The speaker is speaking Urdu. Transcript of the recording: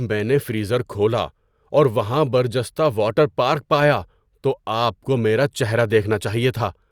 میں نے فریزر کھولا اور وہاں برجستہ واٹر پارک پایا تو آپ کو میرا چہرہ دیکھنا چاہیے تھا۔